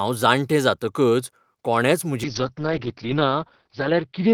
हांव जाणटें जातकच कोणेंच म्हजी जतनाय घेतली ना जाल्यार कितें